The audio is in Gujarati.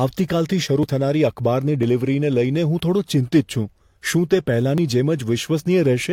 આવતીકાલથી શરૂ થનારી અખબારની ડિલિવરીને લઈને હું થોડો ચિંતિત છું. શું તે પહેલાની જેમ જ વિશ્વસનીય રહેશે?